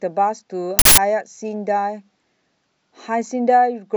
The Bus to Hacienda Hacienda